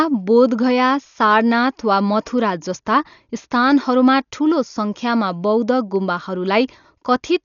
बोधगया, सारनाथ वा मथुरा जस्ता स्थानहरूमा ठुलो सङ्ख्यामा बौद्ध गुम्बाहरूलाई कथित्